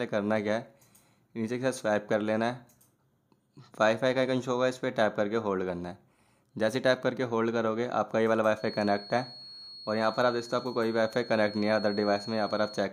करना क्या है नीचे के साथ स्वाइप कर लेना है वाईफाई का आइकन शो होगा इस पर टैप करके होल्ड करना है जैसे टैप करके होल्ड करोगे आपका ये वाला वाईफाई कनेक्ट है और यहाँ पर आप हो आपको कोई वाईफाई कनेक्ट नहीं है अदर डिवाइस में यहाँ पर आप चेक